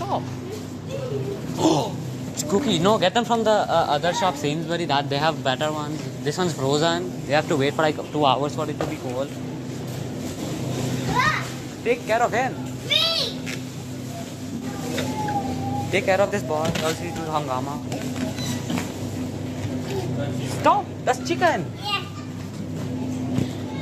shop. it's cookie. No, get them from the uh, other shop, Sainsbury. That they have better ones. This one's frozen. They have to wait for like two hours for it to be cold. Take care of him. Take care of this boy, or else he will hangama. Stop! That's chicken. Yeah.